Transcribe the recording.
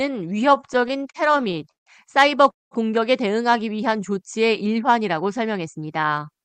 있는 위협적인 테러 및 사이버 공격에 대응하기 위한 조치의 일환이라고 설명했습니다.